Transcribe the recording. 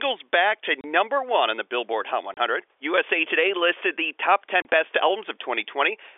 back to number one on the Billboard Hot 100. USA Today listed the top 10 best albums of 2020.